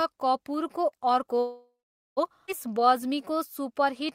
कपुरको अर्को अनिस बज्मीको सुपरहिट